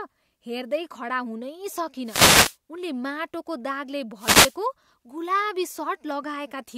हेर्दै खडा हुनै सकिनँ। उनले माटोको दागले भरिएको गुलाबी सर्ट लगाएका थिए।